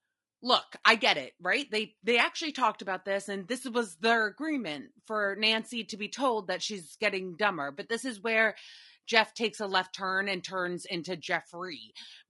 look i get it right they they actually talked about this and this was their agreement for nancy to be told that she's getting dumber but this is where Jeff takes a left turn and turns into Jeffrey